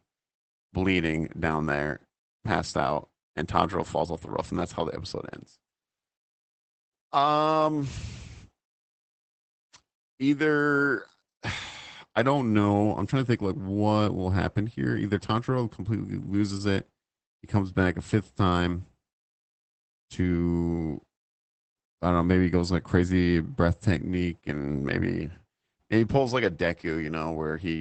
bleeding down there, passed out, and Tanjiro falls off the roof, and that's how the episode ends. Um, either I don't know. I'm trying to think like what will happen here. Either Tanjiro completely loses it, he comes back a fifth time to I don't know, maybe he goes like crazy breath technique and maybe maybe pulls like a Deku, you know, where he